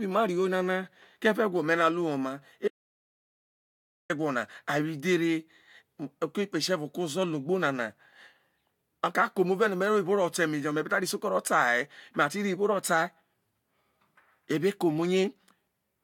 ma ri onana eve egwo me lu woma egwo egwo na awo idhere esievo ko ozo logbo nana ko a ko me uve nọ me ro oyibo rota einejo ma be ta ro isoko ro ta ye me ha te ro oyibo ro ta ebe kome uye